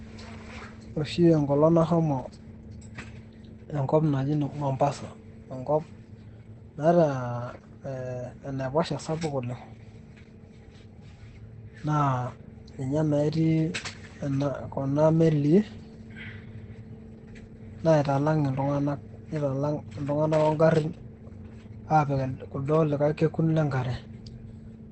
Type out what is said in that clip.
oshi enkolong' nashomo enkop naji Mombasa. Enkop naata enaiposha sapuk oleng'. Naa ninye naa etii ena kuna melii, naitang' iltung'anak naitalang' iltung'anak ogarrin apik kuldo likae kekun lenkare.